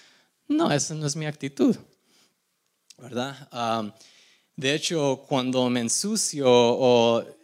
No, esa no es mi actitud, ¿verdad? Ah, de hecho, cuando me ensucio o